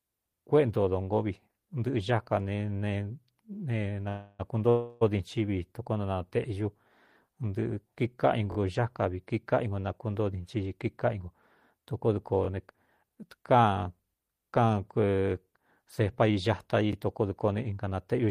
kuéꞌe ntodongó vi ntɨꞌɨ xá ka ne nakuntóo dinchí vi tokó nateꞌyú ntɨꞌɨ̄ kikáꞌa inku xáka vi kiikáꞌa ingu nakuntóo dinchí i kiikáꞌa inku toko dɨko ne káan káan kue sepá i ñata í toko dɨko ne inkanateꞌu